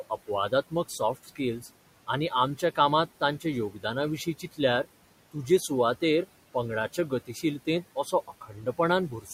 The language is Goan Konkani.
अपवादात्मक सॉफ्ट स्किल्स आनी आमच्या कामांत तांच्या योगदानाविशीं चिंतल्यार, तुजे सुवातेर पंगडाच्या गतीशीलतेंत असो अखंडपणान